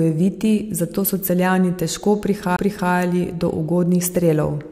bojeviti, zato so Celjani težko prihajali do ugodnih strelov.